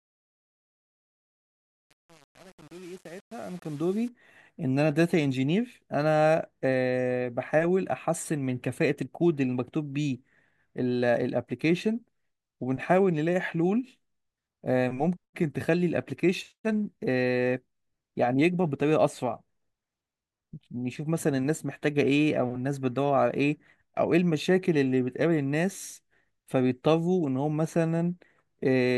لسه بادئة فاحنا انا كان دوري ايه ساعتها انا كان دوري ان انا داتا انجينير انا أه بحاول احسن من كفاءة الكود اللي مكتوب بيه الابلكيشن وبنحاول نلاقي حلول أه ممكن تخلي الابلكيشن أه يعني يكبر بطريقة اسرع نشوف مثلا الناس محتاجة ايه او الناس بتدور على ايه او ايه المشاكل اللي بتقابل الناس فبيضطروا ان هم مثلا آه،